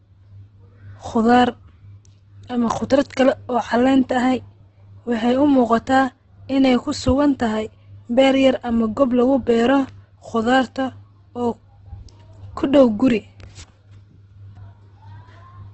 qudhaar ama qudhrat kale oo caleen tahay. Waxay u muqada inay kusuguntahay beer yar ama qoob lagu beero qudhaarta oo kudaw quri.